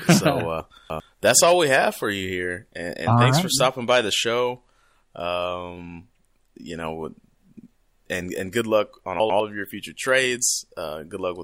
so uh, that's all we have for you here, and, and thanks right. for stopping by the show. Um, you know, and and good luck on all of your future trades. Uh, good luck with